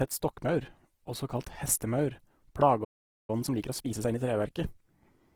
sett stokkmaur, også kalt hestemaur, plageånden som liker å spise seg inn i treverket?